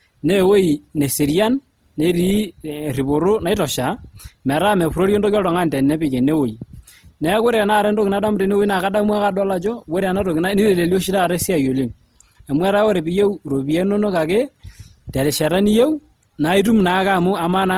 ewueji neserian netii teripoto naitosha neeku mepurorii entoki oltung'ani tenepiki enewueji ore tanakata entoki nadamu tenadol ena toki na etelelia oshi taata esiai ol ng amu etaa teniyieu eropiani enono terishata pookin naa etum ake amu emaa naa